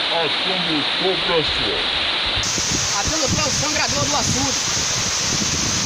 Aqui onde eu estou, pessoal. Aqui onde eu estou é o sangrador do açude.